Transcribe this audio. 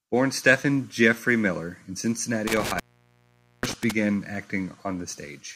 Born Stephen Geoffrey Miller in Cincinnati, began acting on the stage.